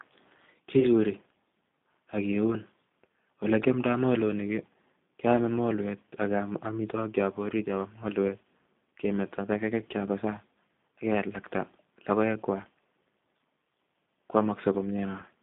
Kichuriii ageuun olekyamdai molonin kichuri ageam kiistai mogotyeet Nepo sang anyinyeen neaa